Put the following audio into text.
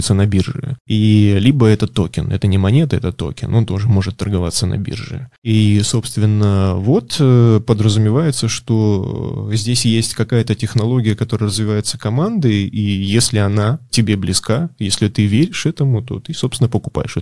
на бирже. И либо это токен, это не монета, это токен, он тоже может торговаться на бирже. И, собственно, вот э, подразумевается, что здесь есть какая-то технология, которая развивается командой, и если она тебе близка, если ты веришь этому, то ты, собственно, покупаешь